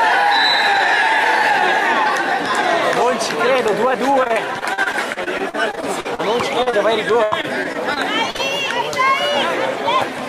Non ci credo, 2 a 2. Ma non ci credo, vai ai rigori.